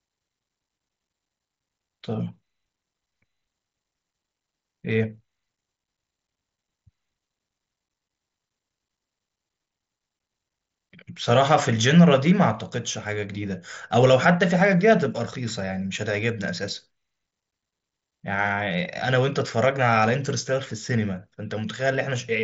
طب ايه بصراحة في الجنرا دي ما اعتقدش حاجة جديدة او لو حتى في حاجة جديدة تبقى رخيصة يعني مش هتعجبنا اساسا يعني انا وانت اتفرجنا على انترستيلر في السينما فانت متخيل ان احنا ش...